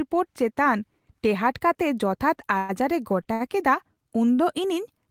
report ᱪᱮᱛᱟᱱ ᱴᱮᱦᱟᱸᱴ ᱠᱟᱛᱮ ᱡᱚᱛᱷᱟᱛ ᱟᱡᱟᱨ ᱮ ᱜᱚᱴᱟ ᱠᱮᱫᱟ ᱩᱱᱫᱚ ᱤᱧᱤᱧ